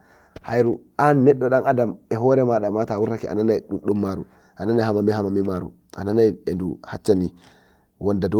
hairu an nedu dan adam ehore mada ma tawurtake a nanai hamami hamami maru edu hacca ni wanda